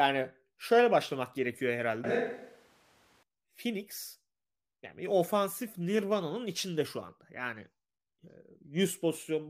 yani şöyle başlamak gerekiyor herhalde. Phoenix yani ofansif Nirvana'nın içinde şu anda. Yani 100 e, pozisyon